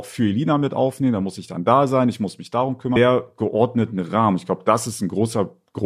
für Elina mit aufnehmen, dann muss ich dann da sein, ich muss mich darum kümmern. sehr geordneten Rahmen. Ich glaube, das ist ein großer